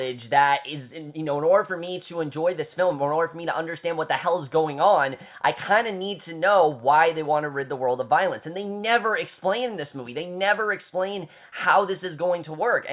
that is, in, you know, in order for me to enjoy this film, in order for me to understand what the hell is going on, I kind of need to know why they want to rid the world of violence. And they never explain in this movie. They never explain how this is going to work.